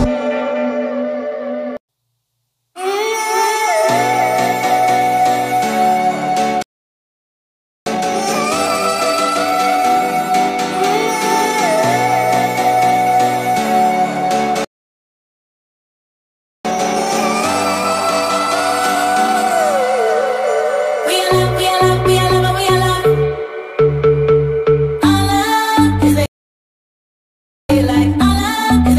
piel, piel, piel.